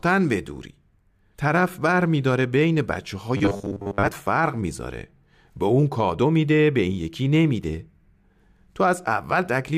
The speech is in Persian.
به دوری طرف بر میداره بین بچه های خوب و بد فرق میذاره به اون کادو میده به این یکی نمیده تو از اول تکلیفت